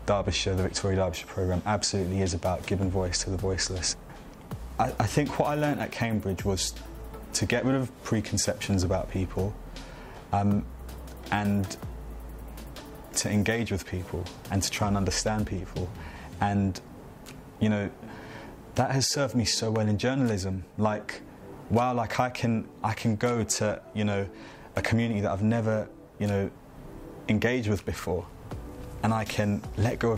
Derbyshire, the Victoria Derbyshire programme, absolutely is about giving voice to the voiceless. I, I think what I learnt at Cambridge was to get rid of preconceptions about people um, and to engage with people and to try and understand people. And, you know, that has served me so well in journalism. Like, wow, like I can, I can go to, you know, a community that I've never, you know, engaged with before and I can let go of